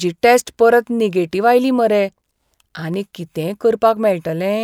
Test परत negative आयली मरे. आनीक कितेंय करपाक मेळटले?